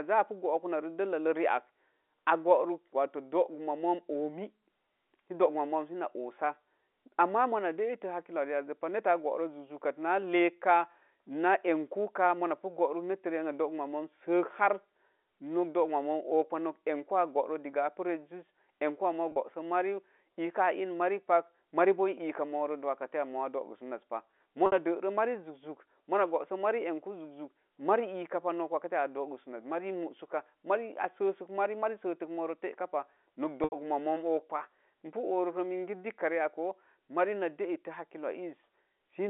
gə a pu boo unirə dellalə riak a goruk, wato doogum moom oomi sə doogum moon sə na oosa, ama mona pa de itə hakilo a riaz zo pa, netta boro zuk-zuk kat, naa leek kaa naa enku kaa, mona pu booruk nettə rii an ak, doogum ma moom sək har nok doogum moon oopa, nok enku a booro digga apu ressəs, enku a moo a boosə mari, ii kaa a ii mari pale mari boo ii iika moo pah mari boo ii e̱e wakatə moo a doogum sun nas pah, mona derə mari zuk-zuk, mona bosə mari enku zuk-zuk, mari ee ii ka pa, nok wakate moo doogusun nak pa mari muusule sə ka, a səsək mari, mari musuka moore tekapa, nok doogum moom oopah, n pu o̱o̱ruk rōō minge dikka rii ak ko̱o̱, mari na deetə hakilōō i̱i̱z, si